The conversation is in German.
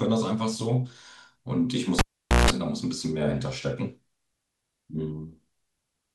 können das einfach so. Und ich muss bisschen, da muss ein bisschen mehr hinterstecken. Mhm.